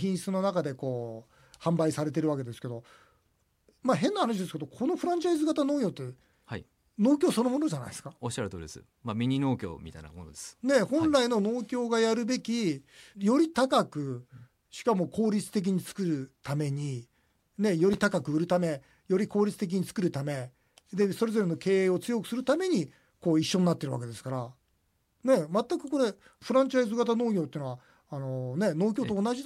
品質の中でこう販売されてるわけですけど、まあ、変な話ですけどこのフランチャイズ型農業って農協そのものじゃないですか。おっしゃる通りです。まあミニ農協みたいなものです。ね、本来の農協がやるべき、はい、より高く、しかも効率的に作るために、ね、より高く売るため、より効率的に作るため、でそれぞれの経営を強くするためにこう一緒になってるわけですから、ね、全くこれフランチャイズ型農業っていうのはあのね、農協と同じ